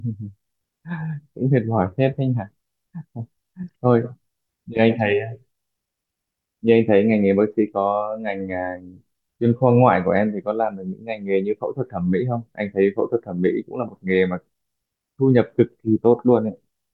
cũng mệt mỏi hết anh hả thôi thì anh thấy như anh thấy ngành nghề bác sĩ có ngành à, chuyên khoa ngoại của em thì có làm được những ngành nghề như phẫu thuật thẩm mỹ không anh thấy phẫu thuật thẩm mỹ cũng là một nghề mà thu nhập cực kỳ tốt luôn ấy